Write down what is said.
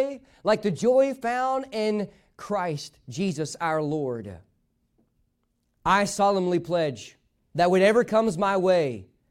like the joy found in Christ Jesus our Lord. I solemnly pledge that whatever comes my way,